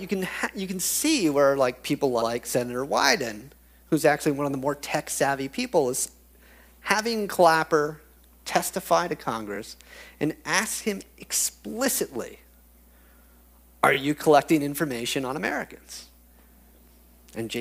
you can, you can see where like people like Senator Wyden, who's actually one of the more tech-savvy people, is having Clapper testify to Congress and ask him explicitly, are you collecting information on Americans? And